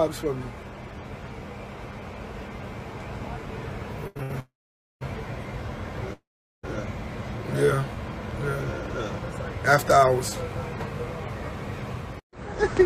for me. Yeah. yeah. After hours.